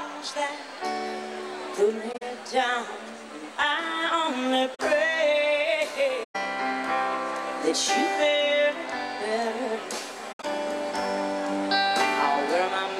that put me down. I only pray that you feel better. I'll wear my